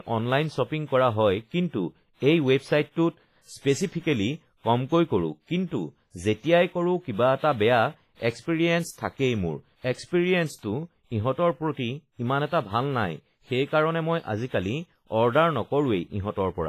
online shopping কৰা হয় কিন্তু এই ৱেবচাইটটোত স্পেচিফিকেলি কমকৈ কৰোঁ কিন্তু যেতিয়াই কৰোঁ কিবা এটা বেয়া এক্সপিৰিয়েঞ্চ থাকেই মোৰ এক্সপিৰিয়েঞ্চটো ইহঁতৰ প্ৰতি ইমান এটা ভাল নাই সেইকাৰণে মই আজিকালি অৰ্ডাৰ নকৰোঁৱেই ইহঁতৰ পৰা